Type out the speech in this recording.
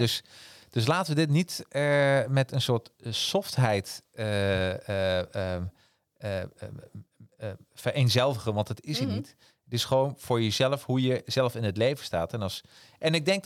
Dus, dus laten we dit niet eh, met een soort eh, softheid uh, vereenzelvigen, want het is mm niet. Het is gewoon voor jezelf hoe je zelf in het leven staat. En, als, en ik denk